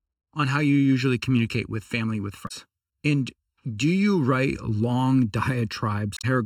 on how you usually communicate with family, with friends? And do you write long diatribes,